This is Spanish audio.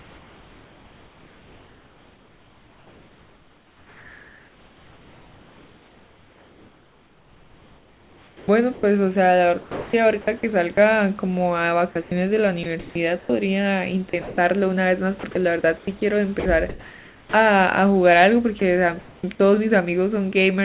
Bueno, pues, o sea, la verdad, sí, ahorita que salga como a vacaciones de la universidad, podría intentarlo una vez más, porque la verdad sí quiero empezar a, a jugar algo, porque o sea, todos mis amigos son gamers,